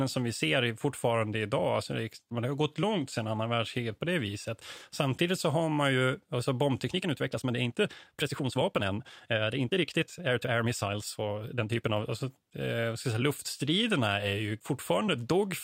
som vi ser fortfarande idag. Alltså det, man har gått långt sedan andra världskriget på det viset. Samtidigt så har man ju, alltså bombtekniken utvecklats, men det är inte precisionsvapen än. Eh, det är inte riktigt air-to-air missiles och den typen av... Alltså, eh, jag ska säga, luftstriderna är ju fortfarande